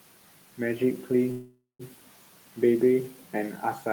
Magiclean Bebe and Asahi